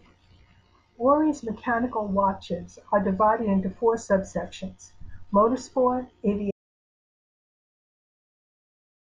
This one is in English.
Oris' mechanical watches are divided into four subsections: Motor Sport, Aviation,